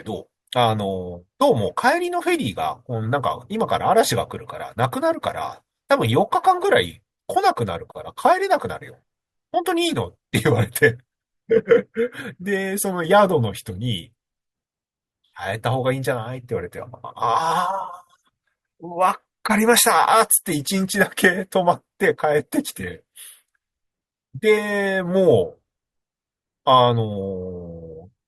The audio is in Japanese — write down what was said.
ど、あの、どうも帰りのフェリーが、こうなんか今から嵐が来るから、なくなるから、多分4日間ぐらい来なくなるから帰れなくなるよ。本当にいいのって言われて。で、その宿の人に、変えた方がいいんじゃないって言われて、ああー、わかりましたつって1日だけ泊まって帰ってきて。で、もう、あのー